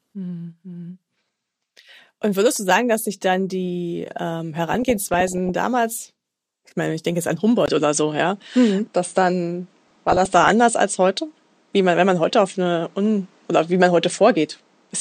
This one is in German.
Mhm. Und würdest du sagen, dass sich dann die ähm, Herangehensweisen damals, ich meine, ich denke jetzt an Humboldt oder so, ja, mhm. dass dann war das da anders als heute? Wie man, wenn man heute auf eine Un oder wie man heute vorgeht, ist